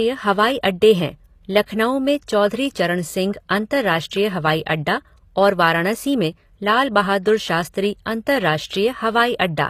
हवाई अड्डे हैं लखनऊ में चौधरी चरण सिंह अंतर्राष्ट्रीय हवाई अड्डा और वाराणसी में लाल बहादुर शास्त्री अंतर्राष्ट्रीय हवाई अड्डा।